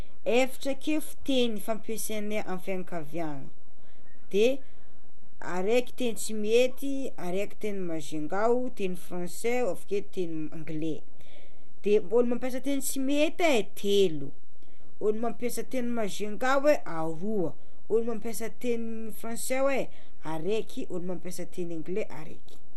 ake fiteny fampiasenay amy fiagnakaviàna: de araiky teny Tsimihety, araiky teny Majunga, teny franse, avakeo teny m- angle, de mbola mampiasa teny Tsimihety e telo, olo mampiasa teny Majunga hoe aroa, olo mampiasa teny franse hoe araiky, olo mampiasa teny angle araiky.